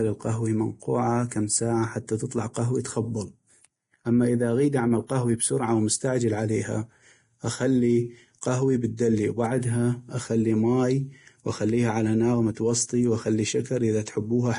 للقهوي منقوعة كم ساعة حتى تطلع قهوي تخبل ، أما إذا اغيد اعمل قهوي بسرعة ومستعجل عليها ، اخلي قهوي بالدلي وبعدها اخلي ماي واخليها على ناغ متوسطي واخلي شكر اذا تحبوها